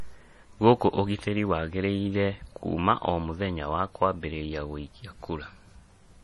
Gũkũ ũgitĩri wagĩrĩire kuma o mũthenya wa kwambĩrĩrria gũikia kũra